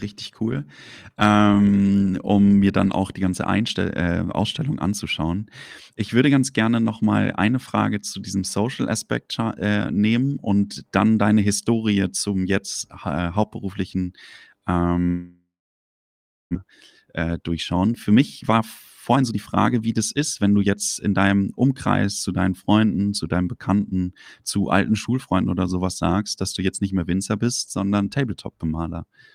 richtig cool, ähm, um mir dann auch die ganze Einstell äh, Ausstellung anzuschauen. Ich würde ganz gerne noch mal eine Frage zu diesem social Aspect äh, nehmen und dann deine Historie zum jetzt äh, hauptberuflichen ähm, äh, äh, durchschauen. Für mich war vorhin so die Frage, wie das ist, wenn du jetzt in deinem Umkreis zu deinen Freunden, zu deinen Bekannten, zu alten Schulfreunden oder sowas sagst, dass du jetzt nicht mehr Winzer bist, sondern Tabletop-Bemaler.